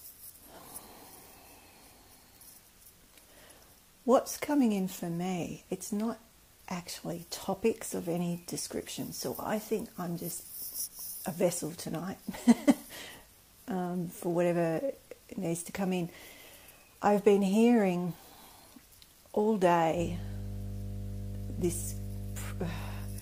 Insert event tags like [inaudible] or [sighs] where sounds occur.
what's coming in for me? It's not actually topics of any description. So I think I'm just a vessel tonight [laughs] um, for whatever needs to come in. I've been hearing all day this [sighs]